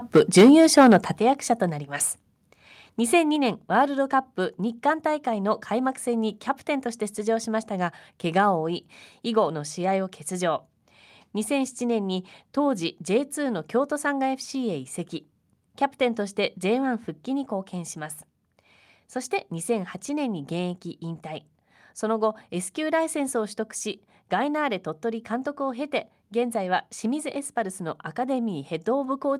プ準優勝の立役者となります。2002年ワールドカップ日韓大会の開幕戦にキャプテンとして出場しましたが、怪我を負い、以後の試合を欠場。2007年に当時 J2 の京都産が FC へ移籍。キャプテンとして J1 復帰に貢献します。そして2008年に現役引退。その後、S 級ライセンスを取得し、ガイナーレ鳥取監督を経て、現在は清水エスパルスのアカデミーヘッドオブコー